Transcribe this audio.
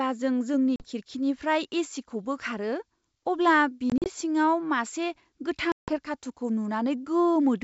जों जोंनि खिरखिनिफ्राय एसीखौ बोखारो, अब्ला बिनि सिङाव मासे गोथां खेरखाथु'खौ नुनानै गोमोदोंमोन!